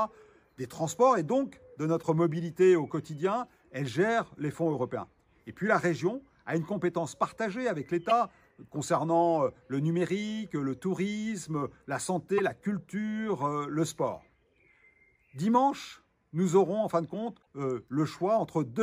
des transports et donc de notre mobilité au quotidien. Elle gère les fonds européens. Et puis la région a une compétence partagée avec l'État concernant euh, le numérique, le tourisme, la santé, la culture, le sport. Dimanche, nous aurons en fin de compte euh, le choix entre deux